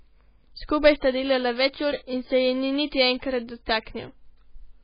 Skupaj sta delala več ur in se je ni niti enkrat dotaknil.